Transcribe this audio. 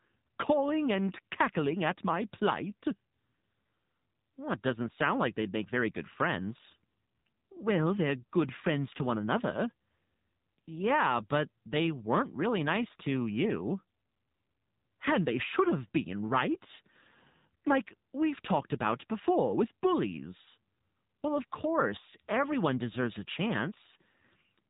cawing and cackling at my plight. Well, it doesn't sound like they'd make very good friends. Well, they're good friends to one another. Yeah, but they weren't really nice to you. And they should have been, right? Like, We've talked about before with bullies. Well, of course, everyone deserves a chance.